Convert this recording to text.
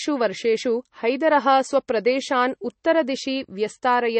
वर्षेषु, हैदरः स्वप्रदेशान् उत्तरदिशि व्यस्तारयत्।